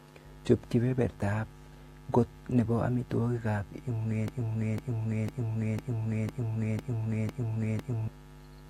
Chob kebebertab got nebo amitwogik ab ingogenik